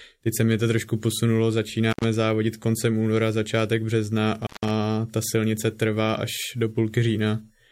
teď se mě to trošku posunulo, začínáme závodit koncem února, začátek března a ta silnice trvá až do půlky října.